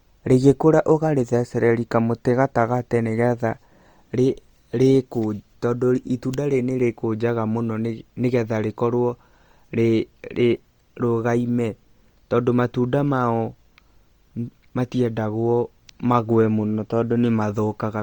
rĩgĩkũra ũkarĩthecereri kamũtĩ gatagatĩ nĩ getha rīkūri tondũ itunda rĩrĩ nĩ rĩkũnjaga mũno, nĩ getha rĩkorwo rĩrũgaime tondũ matunda mayo matiendagwo magũe mũno tondũ nĩ mathũkaga.